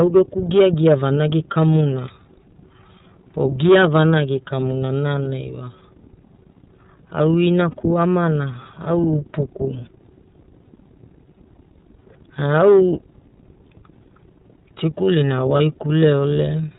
au geku giagia vanagi kamuna o gia vanagi kamuna na ana iwa au inaku amana, au Upuku. Au Tikulina a waikuleole